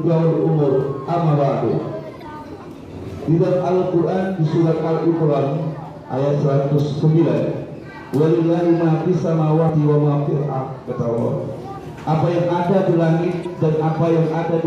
umur amma ba'du di dalam Al-Qur'an di surat Al-Imran ayat 109 walillahi mati sama samawati wa mafir fil kata Allah apa yang ada di langit dan apa yang ada di